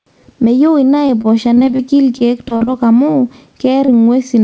meyieu inaipoosha nepiki ilkiek torok amu keer nguesi